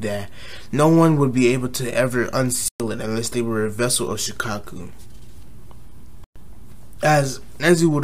that no one would be able to ever unseal it unless they were a vessel of Shukaku. As Nezu would